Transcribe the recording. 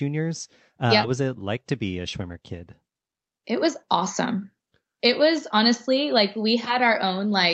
juniors. Um, yeah. was it like to be a Schwimmer kid? It was awesome. It was honestly like we had our own like